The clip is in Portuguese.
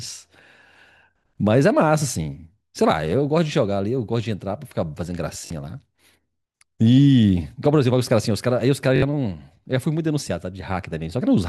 Mas é massa, assim. Sei lá, eu gosto de jogar ali, eu gosto de entrar pra ficar fazendo gracinha lá. E, igual, por exemplo, os caras assim, os cara, aí os caras já não. Eu já fui muito denunciado, tá? De hack também. Só que não os